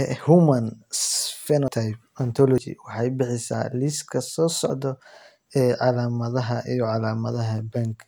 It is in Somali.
Human Phenotype Ontology waxay bixisaa liiska soo socda ee calaamadaha iyo calaamadaha Banki